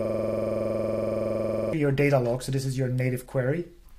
well, your Datalog. So this is your native query.